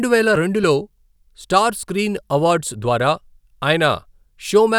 రెండువేల రెండులో star screen awards ద్వారా ఆయన 'షోమ్యాన్